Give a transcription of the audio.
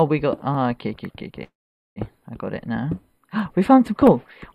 we got ah oh, okay okay okay okay I got it now we found some coal.